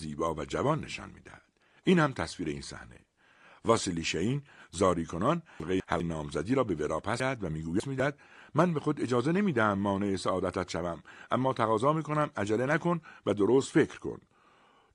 زیبا و جوان نشان میدهد این هم تصویر این صحنه واسیلی شعین زاری کنان حلقه نامزدی را به ورا پس میدهد و میگوید من به خود اجازه نمیدهم مانع سعادتت شوم اما تقاضا میکنم عجله نکن و درست فکر کن